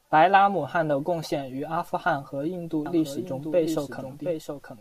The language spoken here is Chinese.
白拉姆汗的贡献于阿富汗和印度历史中备受肯定。